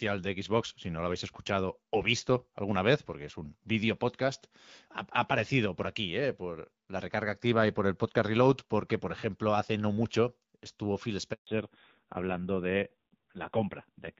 de Xbox. Si no lo habéis escuchado o visto alguna vez, porque es un video podcast, ha, aparecido por aquí, ¿eh? por la recarga activa y por el podcast Reload, porque, por ejemplo, hace no mucho estuvo Phil Spencer hablando de la compra de